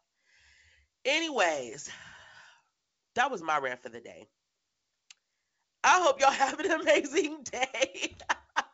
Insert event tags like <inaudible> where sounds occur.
Anyways, that was my rant for the day. I hope y'all <laughs> have an amazing day. <laughs>